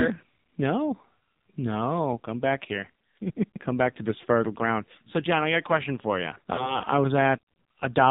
no, no. Come back here. come back to this fertile ground. So, John, I got a question for you. I was at a dollar